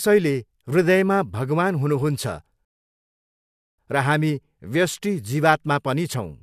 त्यसैले हृदयमा भगवान् हुनुहुन्छ र हामी व्यष्टि जीवात्मा पनि छौँ।